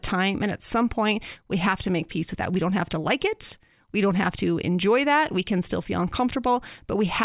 time. And at some point, we have to make peace with that. We don't have to like it. We don't have to enjoy that. We can still feel uncomfortable, but we have